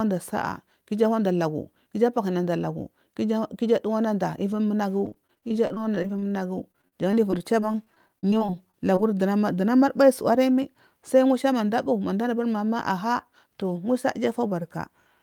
wanda sa’a ku iju apahunada lagu iju awanda lagu ki iju aduwanada iju achiwanada ivi munagu jangiyu ivirchaban lagurbu ayumai dunama aiyi suwaraiyi mai sai musha manda bu manda anu mama ahah toh musha iya fobarka